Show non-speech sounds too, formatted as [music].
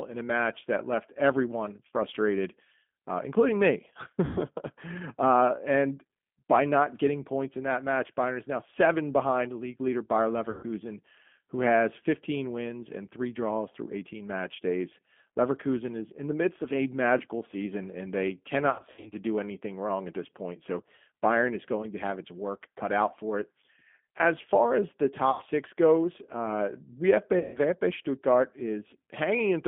in a match that left everyone frustrated, uh, including me. [laughs] uh, and by not getting points in that match, Bayern is now seven behind league leader Bayer Leverkusen who has 15 wins and three draws through 18 match days. Leverkusen is in the midst of a magical season and they cannot seem to do anything wrong at this point. So Bayern is going to have its work cut out for it. As far as the top six goes, uh, VfB, Stuttgart is hanging in